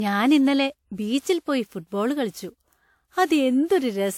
ഞാൻ ഇന്നലെ ബീച്ചിൽ പോയി ഫുട്ബോൾ കളിച്ചു. അത് എന്തൊരു